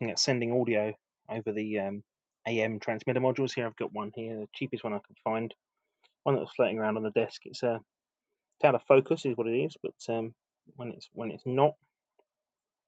at sending audio over the um, AM transmitter modules. Here I've got one here, the cheapest one I could find. One that was floating around on the desk. It's a it's out of focus is what it is, but um, when it's when it's not,